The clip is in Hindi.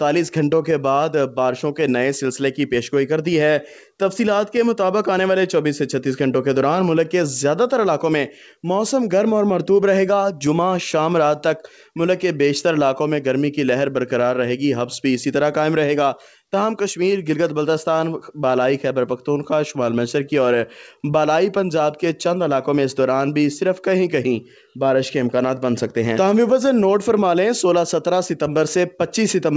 अड़तालीस घंटों के बाद बारिशों के नए सिलसिले की पेशगोई कर दी है तफसीत के मुताबिक आने वाले चौबीस से छत्तीस घंटों के दौरान मुल्क के ज़्यादातर इलाकों में मौसम गर्म और मरतूब रहेगा जुमा शाम रात तक मुल्क के बेशतर इलाकों में गर्मी की लहर बरकरार रहेगी हब्स भी इसी तरह कायम रहेगा तहम कश्मीर गिरगत बल्तस्तान बालाई खैबर पख्तूनखा शुमाल मशर की और बालाई पंजाब के चंद इलाकों में इस दौरान भी सिर्फ कहीं कहीं बारिश के इम्कान बन सकते हैं तहम नोट फरमा लें सोलह सत्रह सितम्बर से पच्चीस 25 सितंबर